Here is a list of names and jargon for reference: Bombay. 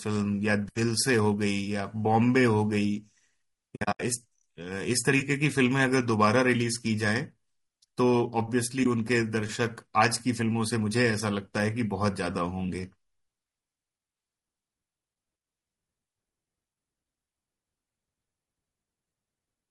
film या दिल से हो गई या बॉम्बे हो गई या इस इस तरीके की फिल्में अगर दोबारा रिलीज की जाएं तो ऑब्वियसली उनके दर्शक आज की फिल्मों से मुझे ऐसा लगता है कि बहुत ज्यादा होंगे